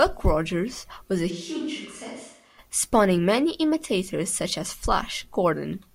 "Buck Rogers" was a huge success, spawning many imitators such as "Flash Gordon".